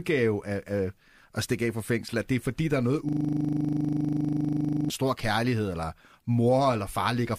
udgave af, af at stikke af fra fængsel, at det er fordi, der er noget stor kærlighed, eller mor eller far ligger